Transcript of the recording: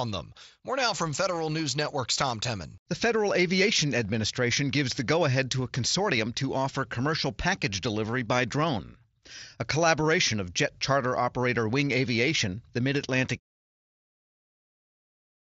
on them. More now from Federal News Network's Tom Temin. The Federal Aviation Administration gives the go ahead to a consortium to offer commercial package delivery by drone. A collaboration of jet charter operator Wing Aviation, the Mid Atlantic Aviation Partnership, and Virginia Tech